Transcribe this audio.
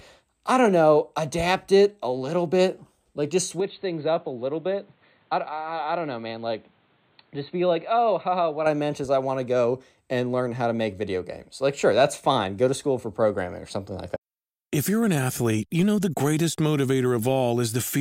I don't know, adapt it a little bit, like just switch things up a little bit. I, I, I don't know, man. Like, just be like, oh, haha, what I meant is I want to go and learn how to make video games. Like, sure, that's fine. Go to school for programming or something like that. If you're an athlete, you know the greatest motivator of all is the fear